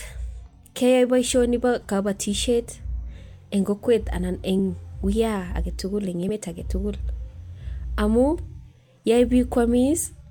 keyai boishoni bo kabatishet eng kokwet anan eng wuiyan agetugul eng emet agetugul, amu yai bik koamis